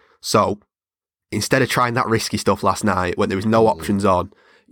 So instead of trying that risky stuff last night when there was no mm-hmm. options on,